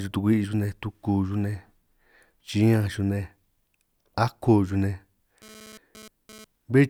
xuj tukwi' xuj nej tuku xuj chiñáj xuj nej ako xuj nej, bé